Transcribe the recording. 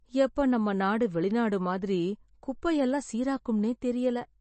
எப்ப நம்ம நாடு வெளிநாடு மாதிரி குப்பை எல்லாம் சீராக்கும்னே தெரியல.